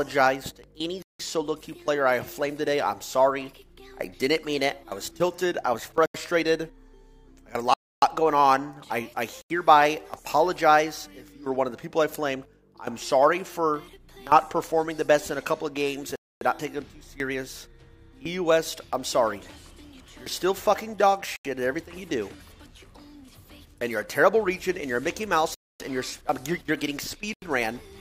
apologize to any solo queue player I have flamed today. I'm sorry. I didn't mean it. I was tilted. I was frustrated. I got a lot going on. I, I hereby apologize if you were one of the people I flamed. I'm sorry for not performing the best in a couple of games and not taking them too serious. EU West, I'm sorry. You're still fucking dog shit at everything you do. And you're a terrible region, and you're a Mickey Mouse, and you're, you're, you're getting speed ran.